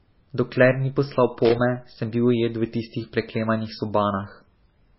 Dokler ni poslal pome, sem bil ujet v tistih preklemanih sobanah.